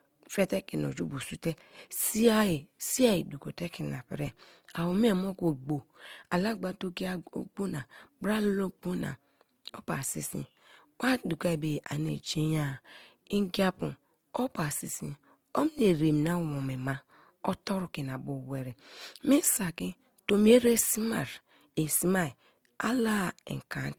fe te ke ina oju bu su te siai siai duko te ke ina priai, awome moku ogho, alagba dogi ai ogbo na, bra lala ogbo na, opasisi wa dukai bo ye anie jen yere ngiapu opasisi omni eremnawome ma otarie kenabu wari, me saki tomi ere sme-ai en sme-ai ala-ai en kante